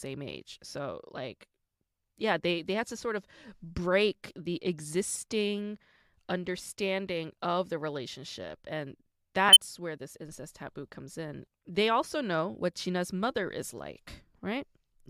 same age. So, like, yeah, they, they had to sort of break the existing understanding of the relationship. And that's where this incest taboo comes in. They also know what China's mother is like right?